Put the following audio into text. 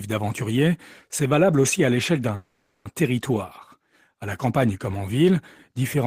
d'aventuriers, c'est valable aussi à l'échelle d'un territoire. À la campagne comme en ville, différents